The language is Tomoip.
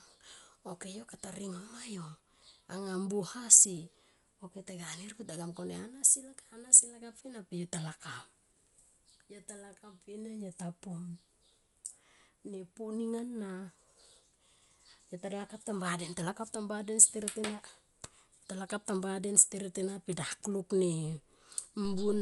ok yo kata ringo ma yo anga mbuo asie. Yo betaga nin yo betaga mung kone anas ilakap anas ilakap mina pe yo ta lakap. Yota lakap ena pe yo ta pu. Yo ta lakap ena ta pum ne pu ning ana yo ta lakap tamba den. ta lakap tam baden steret ena. ta lakap tam ba den steret ena pe da kuluk ne mbuo